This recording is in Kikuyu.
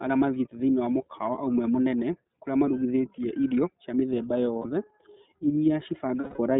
arĩa mathiĩte thĩinĩ wa mũkawa ũmwe mũnene kũrĩa marugithĩtie irio cia mĩthemba yothe, iria ibangagwo